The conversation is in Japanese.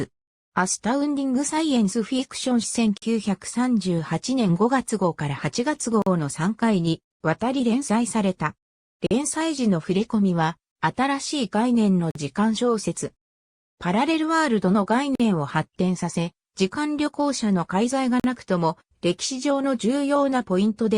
アスタウンディング・サイエンス・フィクション1938年5月号から8月号の3回に渡り連載された。連載時の触れ込みは、新しい概念の時間小説。パラレルワールドの概念を発展させ、時間旅行者の介在がなくとも、歴史上の重要なポイント